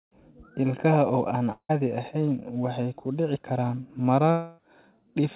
Ilkaha oo aan caadi ahayn waxay ku dhici karaan marar dhif